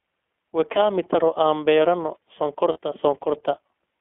Wekamitaro aan beeranno sonkorta sonkorta